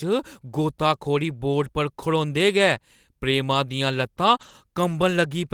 च गोताखोरी बोर्ड पर खड़ोंदे गै प्रेमा दियां ल'त्तां कंबन लगी